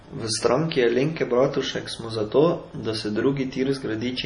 V Stranki Alenke Bratušek smo za to, da se drugi tir zgradi